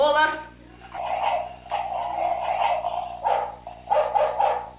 Голос!